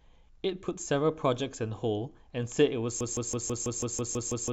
it put several projects on hold and said it would sell